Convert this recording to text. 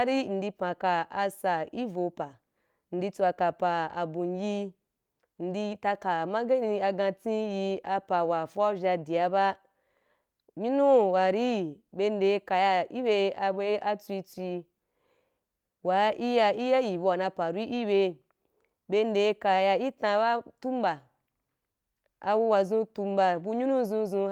Hari ndi panka asa ki vo pa ndi tswa ka apa bongi ndi ta ka magani akanti yi apa wa foa vya dia ba, nyunua ri be nde kaya ki bye a tswi tswi wa i ya i ya yi abu ba na pari i byei bye nde kaya i tan ba tu mba awuwa zon. Tu mba bu nyunu a dzun dzun